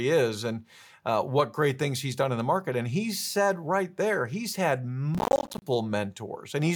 is and uh, what great things he's done in the market. And he said right there, he's had multiple mentors and he's